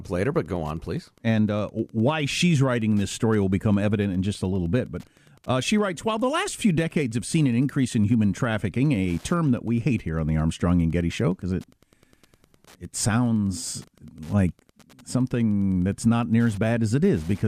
up later, but go on, please. And uh, why she's writing this story will become evident in just a little bit. But uh, she writes While the last few decades have seen an increase in human trafficking, a term that we hate here on the Armstrong and Getty show because it, it sounds like something that's not near as bad as it is because